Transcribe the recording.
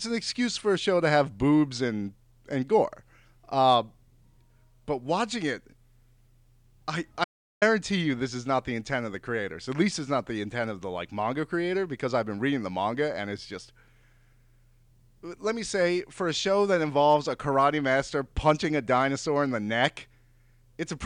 an excuse for a show to have boobs and and gore. Uh, but watching it, I, I guarantee you this is not the intent of the creators. At least it's not the intent of the like manga creator because I've been reading the manga and it's just let me say for a show that involves a karate master punching a dinosaur in the neck, it's a